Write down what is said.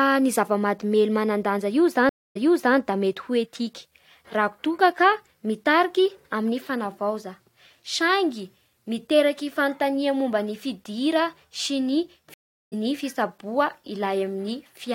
ny zava-mahadomely manan-daja io zany da mety ho etiky raha toa ka mitariky amin'ny fanavaoza, saingy miteraky fanontania momba ny fidira sy ny vidin'ny fitsaboa ilay amin'ny